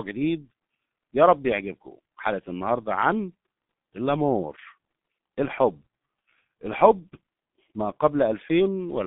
جديد يا رب يعجبكم حلقه النهارده عن الامور الحب الحب ما قبل 2000